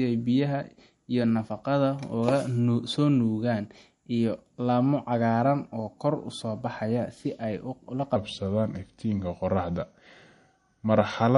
ay biyaha iyo nafaqada uga soo nuugaan, iyo laamo cagaaran oo kor u soo baxaya si ay u qabsadaan iftiinka qoraxda. Marxaladdan